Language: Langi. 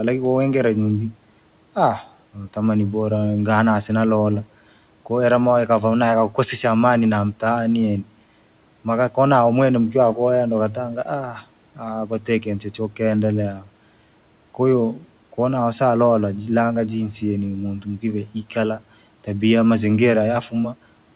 lakini kuingira inyumbii, nutamani bora nganasina lola, kuhera moikava kosisya amani na mtaani yaani, magakona umwene mkiwa gweene uvatanga kwati ikintu chokiendelea. Kwahiyo, koonawasa lola ji langa jii insie ni muntu mukive ikala, tabia mazingira yafuma,